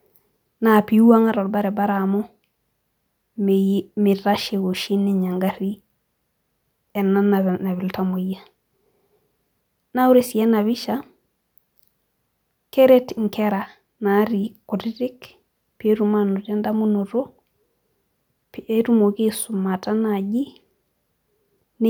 naa pee iwuanga tolbaribara amu mitashe oshi ninye ena gari. ena nanap iltamoyia. naa ore sii ena pisha keret nkera natii kutitik, pee tum aanoto edamunoto pee etum aisumata naaji